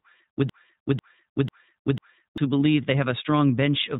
who believe they have a strong bench of